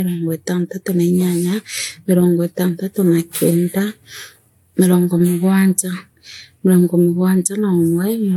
mirongo eentanthi na kenda mirongo mugwanja mirongo mligwanja netawa